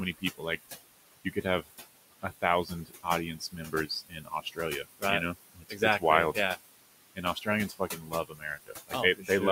many people. Like you could have a thousand audience members in Australia. Right. You know, it's, exactly. It's wild. Yeah. And Australians fucking love America. Like oh, they, they sure.